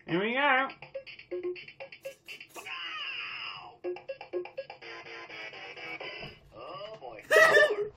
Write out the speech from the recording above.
Here we go.